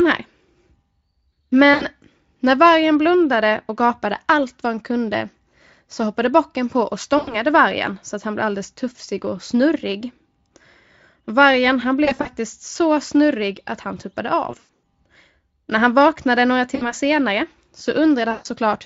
här. Men när vargen blundade och gapade allt vad han kunde så hoppade bocken på och stångade vargen så att han blev alldeles tufsig och snurrig. Vargen han blev faktiskt så snurrig att han tuppade av. När han vaknade några timmar senare så undrade såklart